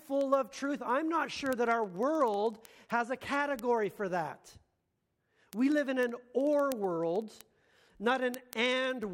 full of truth. I'm not sure that our world has a category for that. We live in an or world, not an and